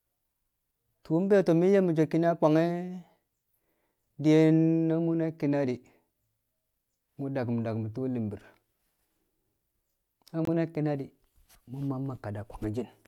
Tu̱u̱ be̱e̱to̱ mi̱ nye̱ mi̱ so̱ kịna kwang e̱, diyen na mu̱ di̱ mu̱ daku̱m daku̱m tu̱u̱ li̱mbi̱r, na mu ki̱na di̱ mu̱ ma ma kada kwangshi̱n